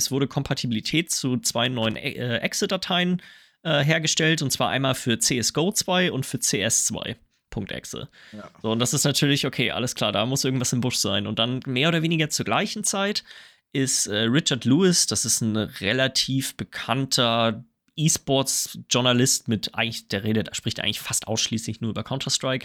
es wurde Kompatibilität zu zwei neuen äh, Exe-Dateien äh, hergestellt, und zwar einmal für CSGO 2 und für cs 2exe Ja. So, und das ist natürlich, okay, alles klar, da muss irgendwas im Busch sein. Und dann mehr oder weniger zur gleichen Zeit ist äh, Richard Lewis, das ist ein relativ bekannter E-Sports-Journalist mit eigentlich, der redet, spricht eigentlich fast ausschließlich nur über Counter-Strike,